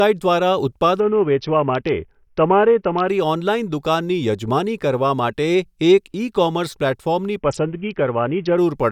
દ્વારા ઉત્પાદનો વેચવા માટે તમારે તમારી ઓનલાઇન દુકાનની યજમાની કરવા માટે એક ઇ કોમર્સ પ્લેટફોર્મની પસંદગી કરવાની જરૂર